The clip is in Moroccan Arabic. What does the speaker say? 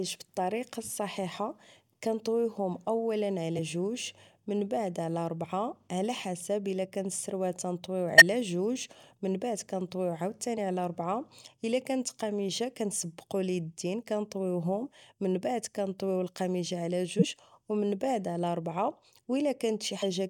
بالطريقة الصحيحة كنطويوهم اولا على جوج من بعد على ربعة على حسب الا كان السروال كنطويوه على جوج بعد كنطويوه عاوتاني على ربعة الا كانت قميجة كنسبقو ليدين كنطويوهم من بعد كنطويو القميجة على جوج و من بعد على ربعة و الا كانت شي حاجة